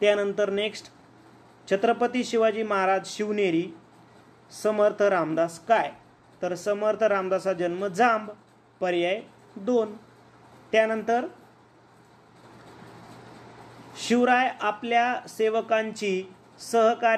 त्यानंतर नेक्स्ट छत्रपती शिवाजी महाराज शिवनेरी समर्थ रामदास काय तर समर्थ रामदासा जन्म जांब पर्याय दोन त्यानंतर शिवराय आपल्या सेवकांची